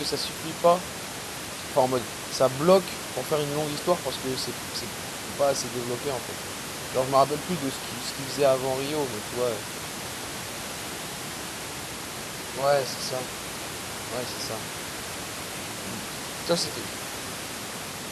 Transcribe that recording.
ça suffit pas. Enfin, en mode, ça bloque pour faire une longue histoire parce que c'est, c'est, tu peux pas assez développer en fait. Genre, je me rappelle plus de ce qui, ce qu'il faisait avant Rio, mais tu vois. Ouais, c'est ça. Ouais, c'est ça. Mm. Toi, c'était.